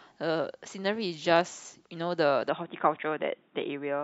the scenery is just you know the the horticulture that the area